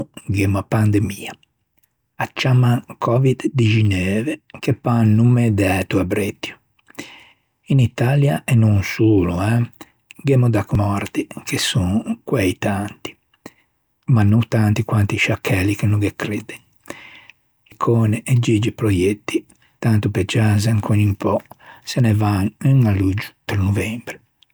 gh'emmo a pandemia. A ciamman Covid dixineuve che pâ un nomme dæto à breuttio. In Italia e no solo eh gh'emmo da cont mòrti che son guæi tanti ma no tanti quanti i sciaccæli che no ghe credde. Morricone e Gigi Proietti, tanto pe cianze ancon un pö, se ne van un à luggio l'atro à novembre.